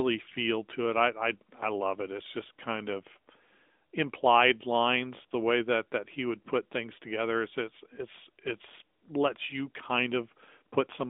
feel to it. I I I love it. It's just kind of implied lines the way that that he would put things together. It's it's it's it's lets you kind of put some